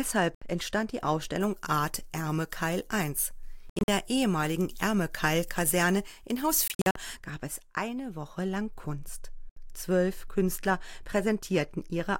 Deshalb entstand die Ausstellung Art Ärmekeil 1. In der ehemaligen Ärmekeil-Kaserne in Haus 4 gab es eine Woche lang Kunst. Zwölf Künstler präsentierten ihre